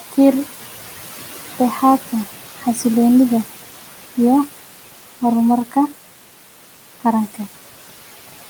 tiir-dhexaadka xasilloonida iyo horumarka qaranka.